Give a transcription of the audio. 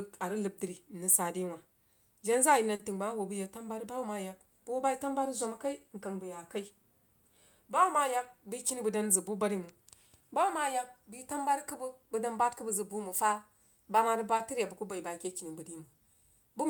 a rəg nəmdri n rəg sare wah jana za'a yi nan tang bəg ma ho bəg yale tanubari, bəg hoo bai tanu bari zwamp kai n kang bəi ya kai ba ma yak bəi kini bəg dan zəg bu bari məng, ba hub ma yak bəi tanube kə bəg bəg dan bad kan zəg bu məng fa, ma ma rəg bad təri a bə ku bai bai ke kini bəgri məng bəg